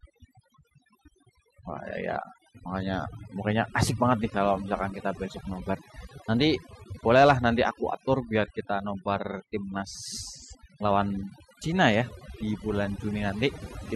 wah ya, ya. makanya makanya asik banget nih kalau misalkan kita besok nobar nanti bolehlah nanti aku atur biar kita nobar timnas lawan Cina ya di bulan Juni nanti